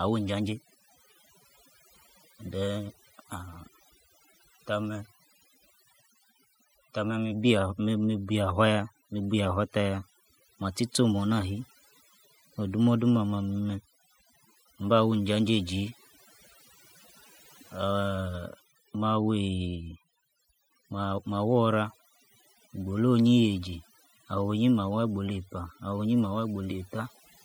awi injajei then ah- tah meh tah meh mibia, mibia fua-yah, mi-biafua tayah, mah-tchi-tcho'm onah ahi-no'h demor dumor ah meh-meh, mbah-wui injajei eiji aaaah, mawili, mah, mah worah, gbolo onyi yeiji, ah winyi mah wah gboki- eipah, ah-winyi mah-wah gbolei-eittahi.